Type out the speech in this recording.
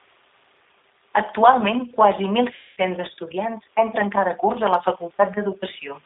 Actualment quasi mil cinc-cents estudiants entren cada curs a la Facultat d’Educació.